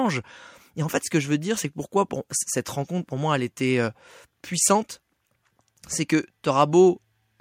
Et en fait, ce que je veux dire, c'est que pourquoi pour, cette rencontre, pour moi, elle était euh, puissante, c'est que tu auras beau